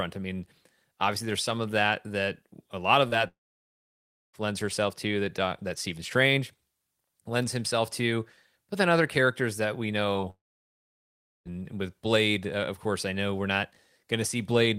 I mean, obviously, there's some of that that a lot of that lends herself to, that that Stephen Strange lends himself to but then other characters that we know And with Blade, uh, of course, I know we're not going to see Blade